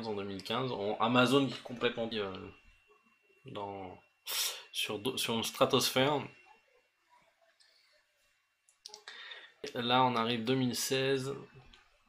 en 2015. Amazon qui est complètement euh, dans, sur, sur une stratosphère. là, on arrive 2016.